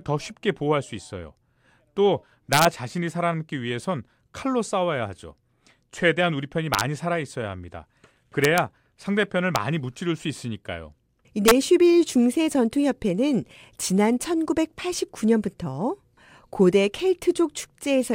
더 쉽게 보호할 수 있어요. 또 나 자신이 살아남기 위해선 칼로 싸워야 하죠. 최대한 우리 편이 많이 살아 있어야 합니다. 그래야 상대편을 많이 무찌를 수 있으니까요. 네슈빌 중세 전투협회는 지난 1989년부터 고대 켈트족 축제에서